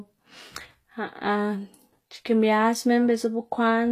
xkimbias minn biꞌltsa bekwaꞌn